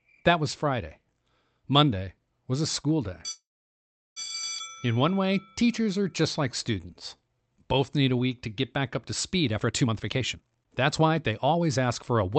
That was Friday. Monday was a school day. In one way, teachers are just like students both need a week to get back up to speed after a two month vacation. That's why they always ask for a What